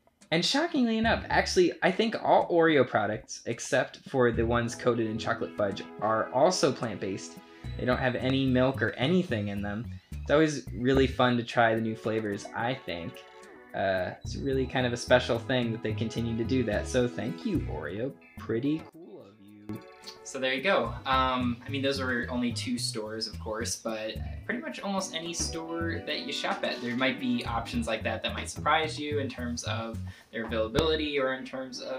And shockingly enough, actually, I think all Oreo products, except for the ones coated in chocolate fudge, are also plant based. They don't have any milk or anything in them. It's always really fun to try the new flavors, I think. Uh, it's really kind of a special thing that they continue to do that. So thank you, Oreo. Pretty cool of you. So there you go. Um, I mean, those were only two stores, of course, but pretty much almost any store that you shop at, there might be options like that that might surprise you in terms of their availability or in terms of